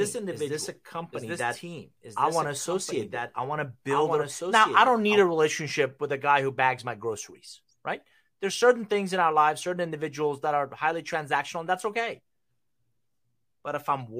this individual? Is this team? Is this a company that I want to associate with. I want to build a now I don't need a relationship with a guy who bags my groceries, right? There's certain things in our lives, certain individuals that are highly transactional, and that's okay. But if I'm